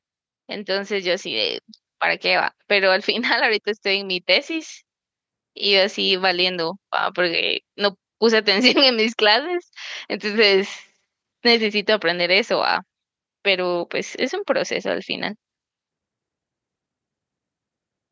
Entonces yo así de, ¿para qué va? Pero al final ahorita estoy en mi tesis y yo así valiendo, pa, porque no puse atención en mis clases, entonces necesito aprender eso, va. Pero pues es un proceso al final.